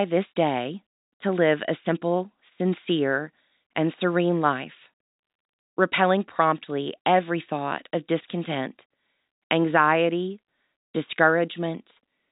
this day to live a simple, sincere, and serene life, repelling promptly every thought of discontent, anxiety, discouragement,